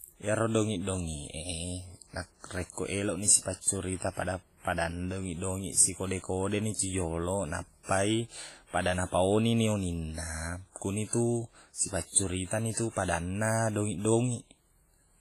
Ero dongiq-dongiq e nak- rekko eloqni sipaccarita padappadan dongiq-dongiq sikode-kode ni tu joloq nappai pada napaonini oninna ukkuni tu sipaccoritani tu padanna dongiq-dongiq